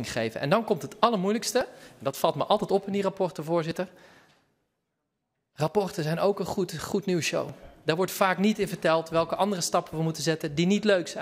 geven. En dan komt het allermoeilijkste. En dat valt me altijd op in die rapporten, voorzitter. Rapporten zijn ook een goed, goed nieuwsshow. Daar wordt vaak niet in verteld welke andere stappen we moeten zetten die niet leuk